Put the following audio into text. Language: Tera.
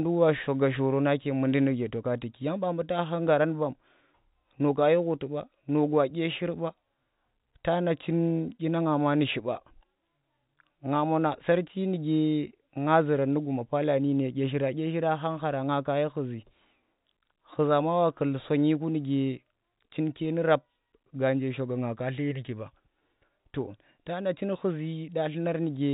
nduk wa shaga shoro nake dyinuke to ka tukki no kashi khuti ba no gwa dye shir ba tana chin dyina nga ma nu shiɓa nga mona sarchi muke nga zuran nu guma palya nake dya khang khara nga shi khuzhidya dlunar nuke